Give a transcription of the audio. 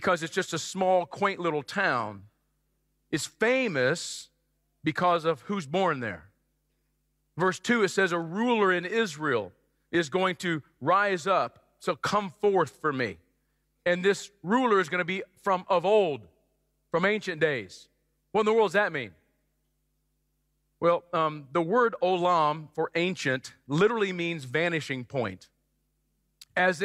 because it's just a small, quaint little town. It's famous because of who's born there. Verse 2, it says, A ruler in Israel is going to rise up, so come forth for me and this ruler is going to be from of old, from ancient days. What in the world does that mean? Well, um, the word olam for ancient literally means vanishing point, as